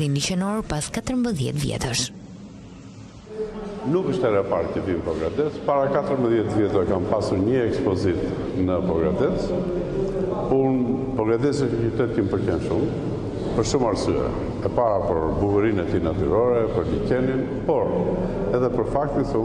një pas 14 vjetësh. Nuk është e parë që vim Pogradec. Para 14 vjetë kam pasur një ekspozit në Pogradec. Unë Pogradec është një qytet që më pëlqen shumë për shumë arsye. E para për bukurinë e tij natyrore, për liçenin, por edhe për faktin se